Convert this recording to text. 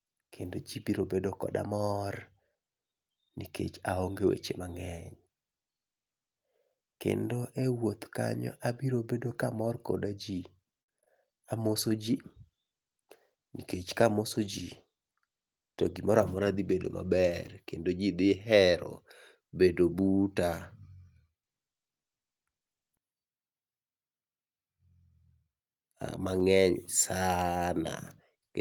kendo ji biro bedo koda mor nikech aonge weche mang'eny. Kendo e wuoth kanyo abiro bedo kamor koda ji, amoso ji nikech kamoso ji to gimoramora dhi bedo maber kendo ji dhi hero bedo buta. Mang'eny sana